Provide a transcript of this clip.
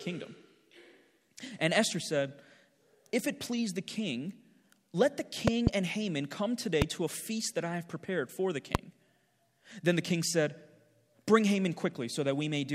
kingdom. And Esther said, If it please the king, let the king and Haman come today to a feast that I have prepared for the king. Then the king said, Bring Haman quickly, so that we may do